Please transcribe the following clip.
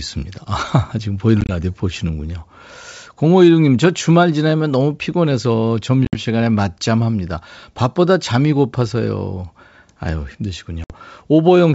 있습니다. 아, 지금 보이는 라디오 보시는군요. 0516님, 저 주말 지나면 너무 피곤해서 점심시간에 맞잠합니다. 밥보다 잠이 고파서요. 아유, 힘드시군요. 오보영